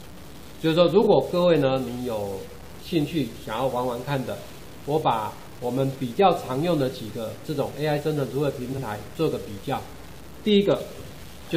就是说如果各位呢你有兴趣想要玩玩看的，我把我们比较常用的几个这种 AI 生成图的平台做个比较，第一个就